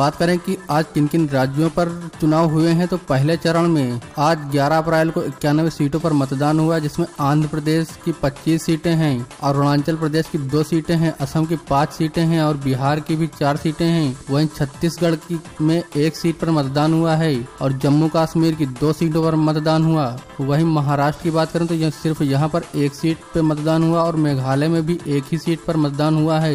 बात करें कि आज किन किन राज्यों पर चुनाव हुए हैं तो पहले चरण में आज 11 अप्रैल को इक्यानवे सीटों पर मतदान हुआ जिसमें आंध्र प्रदेश की 25 सीटें हैं अरुणाचल प्रदेश की दो सीटें हैं असम की पाँच सीटें हैं और बिहार की भी चार सीटें हैं वहीं छत्तीसगढ़ की में एक सीट पर मतदान हुआ है और जम्मू कश्मीर की दो सीटों पर मतदान हुआ वहीं महाराष्ट्र की बात करें तो यह सिर्फ यहाँ पर एक सीट पर मतदान हुआ और मेघालय में भी एक ही सीट पर मतदान हुआ है